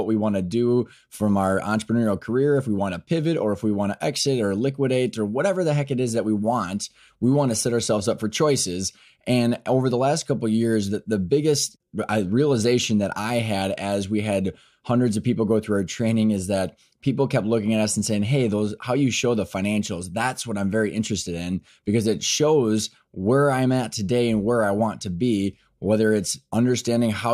what we want to do from our entrepreneurial career if we want to pivot or if we want to exit or liquidate or whatever the heck it is that we want, we want to set ourselves up for choices. And over the last couple years, the, the biggest uh, realization that I had as we had hundreds of people go through our training is that people kept looking at us and saying, "Hey, those how you show the financials, that's what I'm very interested in because it shows where I'm at today and where I want to be whether it's understanding how